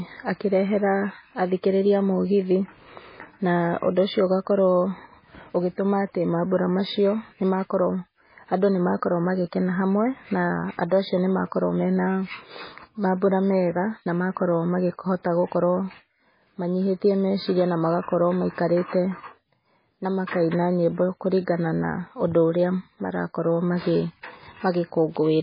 akĩrehera athikĩrĩria mũgithi, na ũndũ ũcio ũgakorwo ũgĩtũma mambũra macio andũ nĩmakorwo magĩkena hamwe, na andũ acio nĩmakorwo mena mambũra mega, na makorwo makĩhota gũkorwo manyihĩtie meciria na magakorwo maikarĩte na makaina nyĩmbo kũringana na ũndũ ũrĩa marakorwo magĩkũngũĩra.